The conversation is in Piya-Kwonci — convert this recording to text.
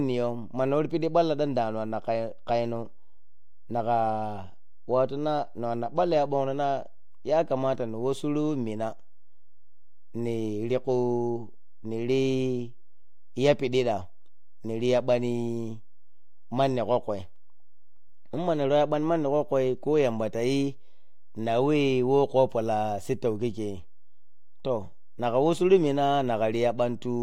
ni yo wim, ma ni worrow pidi balla dan dano wanna kaye-knaye no, ni watu n ani watu allow ya g ɓongho nay akamata ni wossuru mina ni ri khuni ri yapidi ɗa, ni ri ya ɓani manni khakroyi immani row ya ɓan monni khakeyi ko yamba ta yin a weh wo kwopow la sittaw khikkyeyi to nakha wossuru mina nakha riya ɓantu